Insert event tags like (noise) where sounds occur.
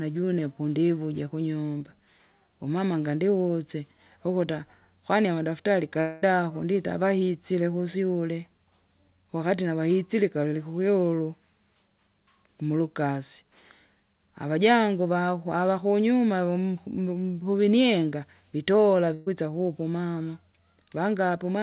najune pundivuja kunyumba. Umama ngandiuze, ukuta kwani amadaftari galindako? avahitsile kusyule, wakati navahitsilika lulikukihulu, mulukasi. Avajangu vakwa avakunyuma voump- voumpuvinienga vitola vikwisa kuku mama, (noise) vangapu